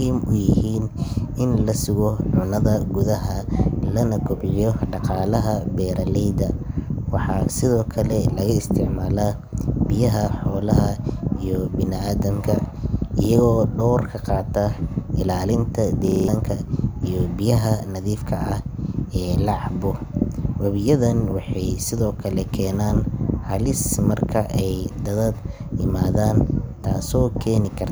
u yihiin in la sugo cunnada gudaha, lana kobciyo dhaqaalaha beeraleyda. Waxaa sidoo kale laga isticmaalaa biyaha xoolaha iyo bini’aadamka, iyagoo door ka qaata ilaalinta deegaanka iyo biyaha nadiifka ah ee la cabo. Wabiyadan waxay sidoo kale keenaan halis marka ay daadad yimaadaan, taasoo keeni karta.